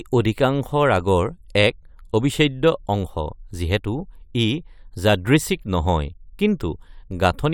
অধিকাংশ ৰাগৰ এক অবিচ্ছেদ্য অংশ, যিহেতু ই যাদৃচ্ছিক নহয় কিন্তু গাঁথনি